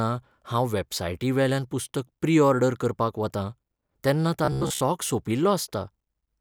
हांव वॅबसायटी वेल्यान पुस्तक प्री ऑर्डर करपाक वतां तेन्ना तांचो स्टॉक सोंपिल्लो आसता.